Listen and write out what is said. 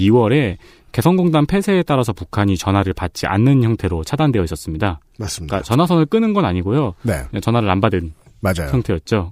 2월에 개성공단 폐쇄에 따라서 북한이 전화를 받지 않는 형태로 차단되어 있었습니다. 맞습니다. 그러니까 전화선을 끄는 건 아니고요. 네. 전화를 안 받은 맞아요. 상태였죠.